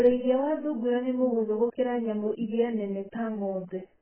Ũrĩithia wa thungura nĩ mũhũthũ gũkĩra wa nyamũ iria nene ta ng'ombe.